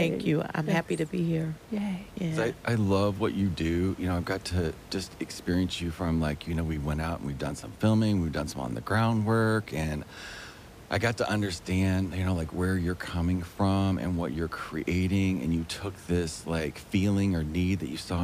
you. I'm yes. happy to be here. Yay. Yeah. I, I love what you do. You know, I've got to just experience you from like, you know, we went out and we've done some filming, we've done some on the ground work and I got to understand, you know, like where you're coming from and what you're creating. And you took this like feeling or need that you saw